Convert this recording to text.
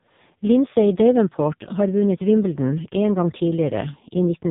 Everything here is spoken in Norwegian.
Lindsay Davenport har vunnet Wimbledon en gang tidligere - i